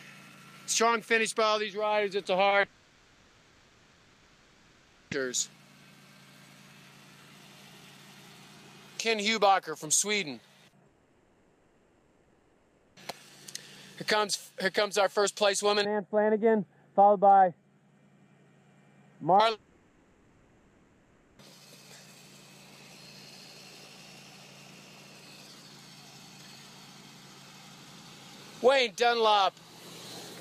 Strong finish by all these riders. It's a hard. finishers. Ken Hubacher from Sweden. Here comes here comes our first place woman. Ann Flanagan, followed by Marla Wayne Dunlop.